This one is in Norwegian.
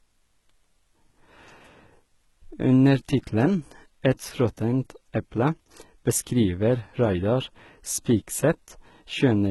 Under tittelen «Et råttent eple» beskriver Reidar Spigseth 7.